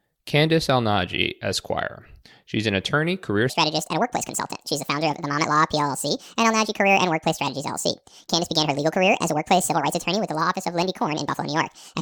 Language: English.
Candace Alnaji, Esquire. She's an attorney, career strategist, and a workplace consultant. She's the founder of The Mom at Law PLLC and Al Naji Career and Workplace Strategies LLC. Candace began her legal career as a workplace civil rights attorney with the law office of Lindy Korn in Buffalo, New York.